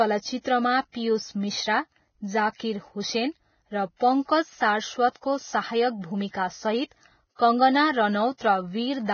चलचित्रमा पियूष मिश्रा, जाकिर हुसेन र पङ्कज सारस्वतको सहायक भूमिकासहित कङ्गना रनौत र वीर